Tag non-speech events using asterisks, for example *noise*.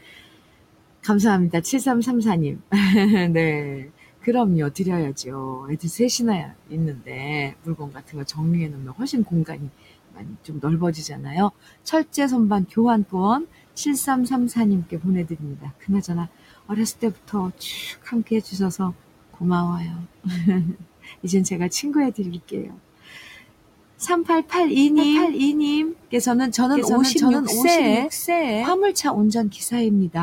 감사합니다. 7334님. *laughs* 네. 그럼요. 드려야죠. 애들 셋이나 있는데 물건 같은 거 정리해 놓으면 훨씬 공간이 많이 좀 넓어지잖아요. 철제 선반 교환권 7334님께 보내드립니다. 그나저나 어렸을 때부터 쭉 함께 해주셔서 고마워요. *laughs* 이젠 제가 친구해 드릴게요. 3882님께서는 저는 56세에 화물차 운전기사입니다.